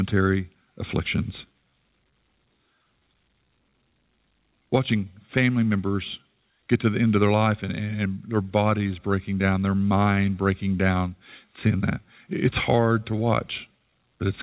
momentary afflictions. Watching family members get to the end of their life and, and, their bodies breaking down, their mind breaking down, seeing that. It's hard to watch, but it's